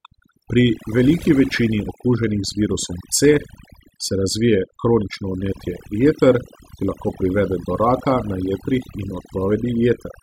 Pri veliki večini okuženih z virusom C se razvije kronično vnetje jeter, ki lahko privede do raka na jetrih in odpovedi jeter.